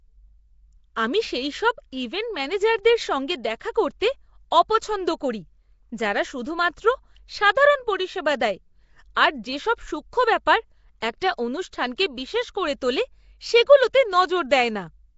আমি সেইসব ইভেন্ট ম্যানেজারদের সঙ্গে দেখা করতে অপছন্দ করি যারা শুধুমাত্র সাধারণ পরিষেবা দেয় আর যে সব সূক্ষ্ম ব্যাপার একটা অনুষ্ঠানকে বিশেষ করে তোলে সেগুলোতে নজর দেয় না।